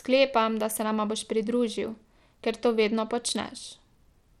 Sklepam, da se nama boš pridružil, ker to vedno počneš.